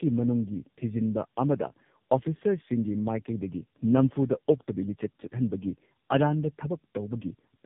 ꯃꯅꯨꯡꯒꯤ ꯊꯤꯖꯤꯟꯕ ꯑꯃꯗ ꯑꯣꯐꯤꯁꯔꯁꯤꯡꯒꯤ ꯃꯥꯢꯀꯩꯗꯒꯤ ꯅꯝꯐꯨꯗ ꯑꯣꯛꯇꯕꯤ ꯂꯤꯆꯠ ꯆꯠꯍꯟꯕꯒꯤ ꯑꯔꯥꯟꯕ ꯊꯕꯛ ꯇꯧꯕꯒꯤ